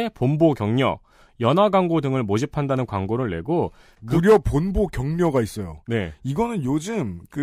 본보 경력, 연화 광고 등을 모집한다는 광고를 내고 그... 무려 본보 경력가 있어요. 네. 이거는 요즘